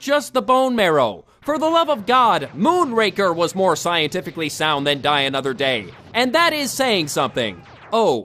just the bone marrow. For the love of God, Moonraker was more scientifically sound than Die Another Day. And that is saying something. Oh,